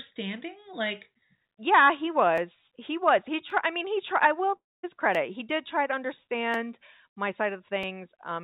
understanding? Like, yeah, he was. He was. He tried. I mean, he tried. I will, his credit, he did try to understand my side of things. Um,